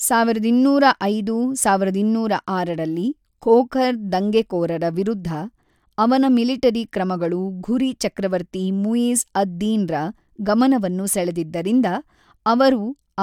ಸಾವಿರದ ಇನ್ನೂರ ಐದು-ಸಾವಿರದ ಇನ್ನೂರ ಆರರಲ್ಲಿ ಖೋಖರ್ ದಂಗೆಕೋರರ ವಿರುದ್ಧ ಅವನ ಮಿಲಿಟರಿ ಕ್ರಮಗಳು ಘುರಿ ಚಕ್ರವರ್ತಿ ಮುಯಿಜ಼್ ಅದ್-ದಿನ್‌ರ ಗಮನವನ್ನು ಸೆಳೆದಿದ್ದರಿಂದ, ಅವರು